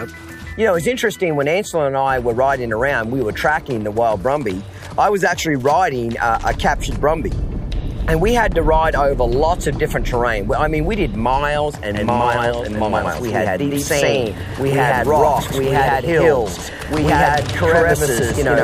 Yep. You know, it's interesting when Anselm and I were riding around, we were tracking the wild Brumby. I was actually riding a, a captured Brumby. And we had to ride over lots of different terrain. I mean, we did miles and miles and miles. We had deep sand, we had rocks, we had hills, we had crevices, you know,